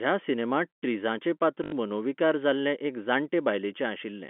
ह्या सिनेमांत ट्रिझाचें पात्र मनोविकार जाल्ले एके जाण्टे बायलेचें आशिल्लें.